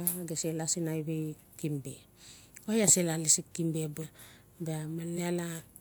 la-la siin highway stat atia kokopo xale kerevat xale lapala vudal gem sol amusili la-la siin highway kimbe o iaa se la lasi kimbe bula bia malen iaa la